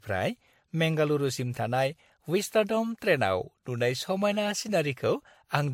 मेंगलुरुसिम थानाय विस्टाड'म ट्रेनआव नुनाय समायना सिनारिखौ आं